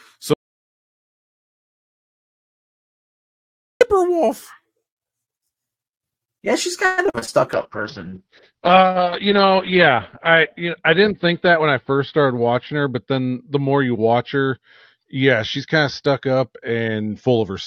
So SSSniperWolf. Yeah, she's kind of a stuck up person. Uh, you know, yeah, I you know, I didn't think that when I first started watching her, but then the more you watch her, yeah, she's kind of stuck up and full of